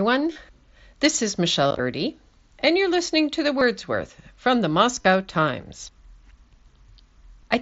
everyone. This is Michele Berdy, and you're listening to the Word's Worth from the Moscow Times. I